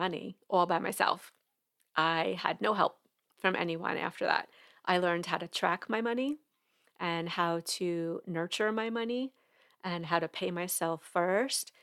money all by myself. I had no help from anyone after that. I learned how to track my money and how to nurture my money and how to pay myself first